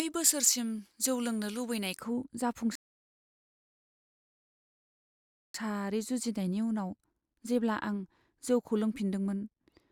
बोसोरसिम जौ लोंनो लुबैनायखौ जाफुंसारै जुजिनायनि उनाव जेब्ला आं जौखौ लोंफिन्दोंमोन,